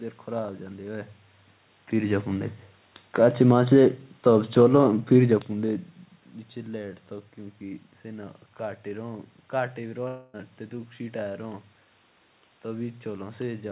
दो महीने तक